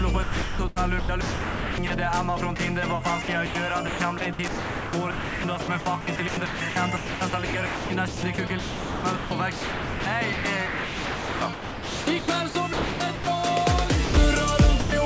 och Tallum, jag luren, det ringer. Det är Anna från Tinder. Vad fan ska jag göra? Det kan bli Tinder. Huvudet går i 300 som en fucking cylinder. Jag antar antas jag tassar lika röd som mina kinder. Kuken lika stor som huvudet påverkade pupiller. Ey, ey, ey! ej, chilla, chilla, chilla. Ikväll så blir det drag. Snurra runt i